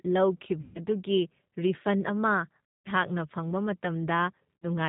ꯂꯧꯈꯤꯕ ꯑꯗꯨꯒꯤ ꯔꯤꯐꯟ ꯑꯃ ꯑꯩꯍꯥꯛꯅ ꯐꯪꯕ ꯃꯇꯝꯗ ꯅꯨꯡꯉꯥꯏꯕ